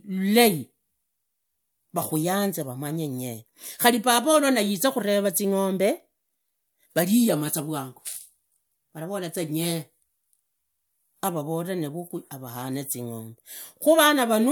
lului, vakhuyanze vamanyee khari babao nayizekhureva zingombe valiyama za vwangu, vavavola za nyee, avavoree nivukhu avahane zingombe, khuvanava